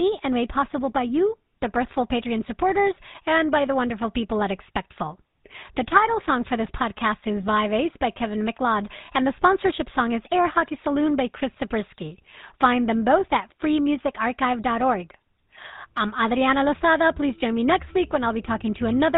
me and made possible by you, the Birthful Patreon supporters, and by the wonderful people at Expectful. The title song for this podcast is Vibe Ace by Kevin MacLeod, and the sponsorship song is Air Hockey Saloon by Chris Zabriskie. Find them both at freemusicarchive.org. I'm Adriana Lozada. Please join me next week when I'll be talking to another